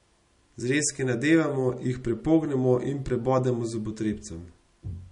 Zrezke nadevamo, jih prepognemo in prebodemo z zobotrebcem.